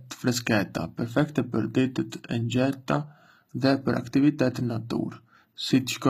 të freskëta, perfekte për ditët e nxehta dhe për aktivitete në natyrë, si të shkoj